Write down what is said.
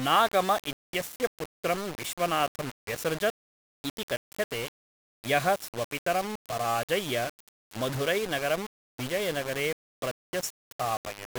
नागम इत्यस्य पुत्रं विश्वनाथं व्यसृजत् इति कथ्यते, यः स्वपितरं पराजय्य मधुरैनगरं विजयनगरे प्रत्यस्थापयत्